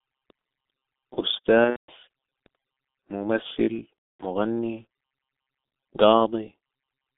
، استاذ ، ممسل ، مغني ، قاضي